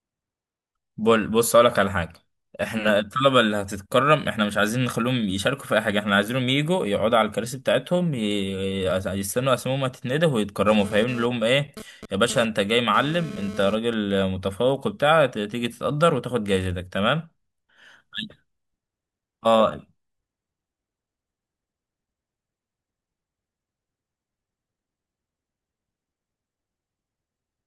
بول بص اقولك على حاجه احنا مم. الطلبه اللي هتتكرم احنا مش عايزين نخليهم يشاركوا في اي حاجه احنا عايزينهم يجوا يقعدوا على الكراسي بتاعتهم ي- ي- يستنوا اسمهم هتتندى ويتكرموا فاهم لهم ايه يا باشا انت جاي معلم انت راجل متفوق وبتاع ت- تيجي تتقدر وتاخد جايزتك تمام اه